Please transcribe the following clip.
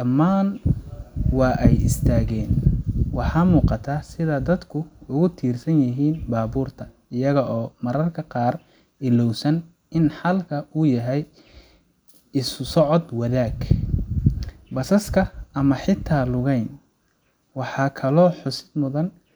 dhamaan waa ay istaagen, waxa muqataa sida dhadka oogu tirsan yihiin baaburka iyaga oo ilawsan mararka qaar inuu xalka uu yahay isusocod wadaag basaska ama xitaa lugeyn waxaa kale oo xusid mudan